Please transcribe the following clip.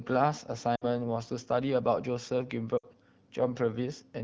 class assignment was to study about Joseph Grimberg John Purvis and